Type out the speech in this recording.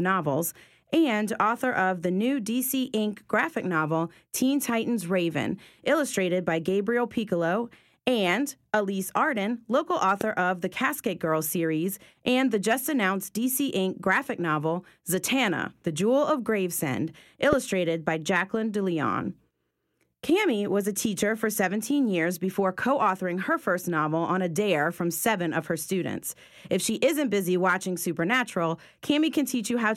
novels, and author of the new DC Ink graphic novel Teen Titans Raven, illustrated by Gabriel Piccolo and Alys Arden, local author of the Casket Girls series and the just announced DC Ink graphic novel Zatanna, The Jewel of Gravesend, illustrated by Jacqueline DeLeon. Kami was a teacher for 17 years before co authoring her first novel on a dare from seven of her students. If she isn't busy watching Supernatural, Kami can teach you how